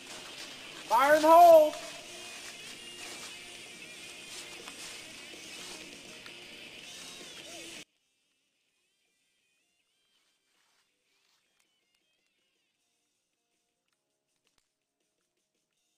Fire and hold!